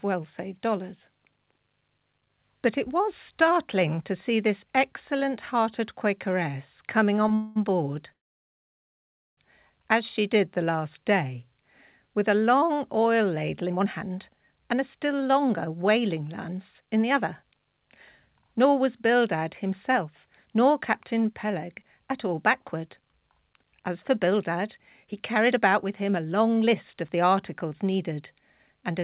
well saved dollars. But it was startling to see this excellent hearted Quakeress coming on board, as she did the last day, with a long oil ladle in one hand and a still longer whaling lance in the other. Nor was Bildad himself, nor Captain Peleg, at all backward. As for Bildad, he carried about with him a long list of the articles needed, and